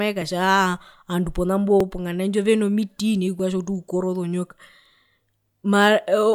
tu tira okutja ovandu mave ka tja tu nomiti, tji twa utu okukora ozonyoka.